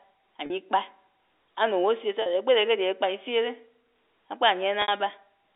anyé ikpa anuño asèd sáde akpéré kedé akpá isiedé, akpáyie nañ'ába.